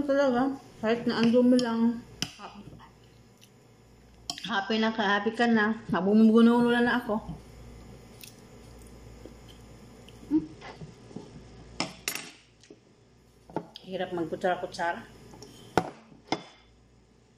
talaga. Kahit na ang dumi lang. Happy na ka, happy ka na. Bumugunulo na na ako. Hmm. Hirap magkutsara-kutsara.